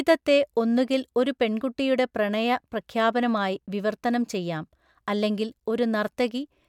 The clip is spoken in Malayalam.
ലിഖിതത്തെ ഒന്നുകിൽ ഒരു പെൺകുട്ടിയുടെ പ്രണയ പ്രഖ്യാപനമായി വിവർത്തനം ചെയ്യാം അല്ലെങ്കിൽ ഒരു നർത്തകി